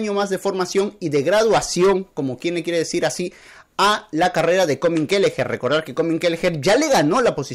año más de formación y de graduación, como quien le quiere decir así, a la carrera de Comin Kelleher. Recordar que Comin Kelleher ya le ganó la posición